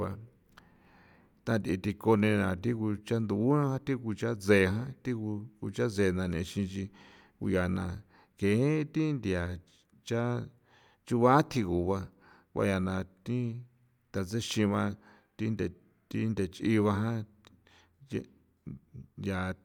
ba ntha thi dikon ni thi ko icha nthua ko chjan tsjee ja ixin nchi yee ke na ncha chua tsji ke jee ba kueya na thi thaxexi ba thi nthu chiyee ba